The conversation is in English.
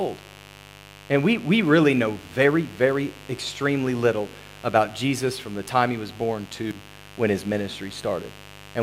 old. And we, we really know very, very extremely little about Jesus from the time he was born to when his ministry started. And